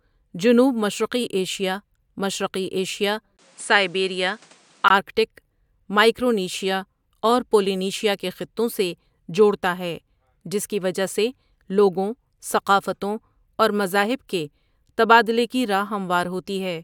جنوب مشرقی ایشیا، مشرقی ایشیا، سائبیریا، آرکٹک، مائیکرونیشیا اور پولینیشیا کے خطوں سے جوڑتا ہے جس کی وجہ سے لوگوں، ثقافتوں اور مذاہب کے تبادلے کی راہ ہموار ہوتی ہے۔